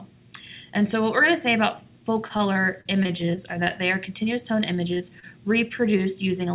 And so what we're going to say about full color images are that they are continuous tone images reproduced using a